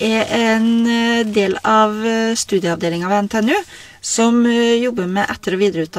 er en del av studieavdelinga ved NTNU som jobber med etter- og